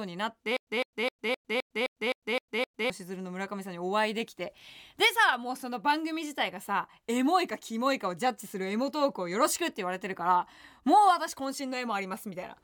うになって、のしずるの村上さんにお会いできて、でさ、もうその番組自体がさ、エモいかキモいかをジャッジするエモトークをよろしくって言われてるから、もう私渾身のエモありますみたいな。